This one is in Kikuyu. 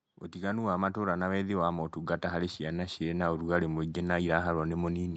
Ũtiganu wa matũra na wethi wa motungata harĩ ciana cirĩ na ũrugarĩ mũingi na iraharwo nĩ mũnini